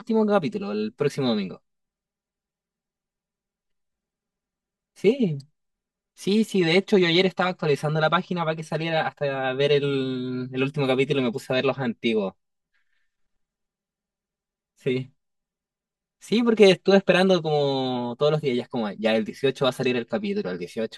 último capítulo, el próximo domingo. Sí, sí, sí. De hecho, yo ayer estaba actualizando la página para que saliera hasta ver el, el último capítulo y me puse a ver los antiguos. Sí. Sí, porque estuve esperando como todos los días, ya es como, ya el 18 va a salir el capítulo, el 18